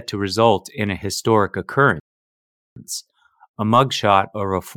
to result in a historic occurrence a mugshot of a